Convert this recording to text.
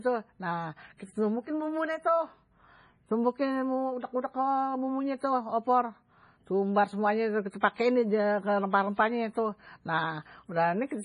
tuh, nah kite tumbukin bumbu deh tu, tumbukin deh bumbu udek udek bumbunye opor, ketumbar semuanye kite pakein rempah rempahnye tuh nah udah ini kite